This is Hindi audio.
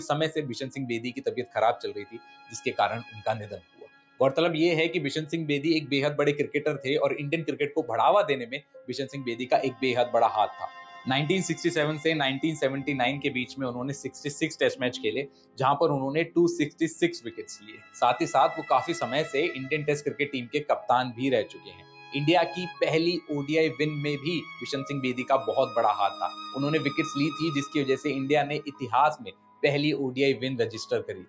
समय से बिशन सिंह बेदी की तबीयत खराब चल रही थी जिसके कारण उनका निधन हुआ गौरतलब ये है कि बिशन सिंह बेदी एक बेहद बड़े क्रिकेटर थे और इंडियन क्रिकेट को बढ़ावा देने में बिशन सिंह बेदी का एक बेहद बड़ा हाथ था 1967 से 1979 के बीच में उन्होंने 66 टेस्ट मैच खेले जहां पर उन्होंने 266 विकेट्स लिए साथ ही साथ वो काफ़ी समय से इंडियन टेस्ट क्रिकेट टीम के कप्तान भी रह चुके हैं इंडिया की पहली ओडीआई विन में भी बिशन सिंह बेदी का बहुत बड़ा हाथ था उन्होंने विकेट्स ली थी जिसकी वजह से इंडिया ने इतिहास में पहली ओडीआई विन रजिस्टर करी